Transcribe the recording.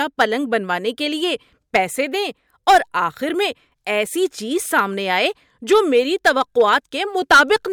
پلنگ بنوانے کے لیے پیسے دیں اور آخر میں ایسی چیز سامنے آئے جو میری توقعات کے مطابق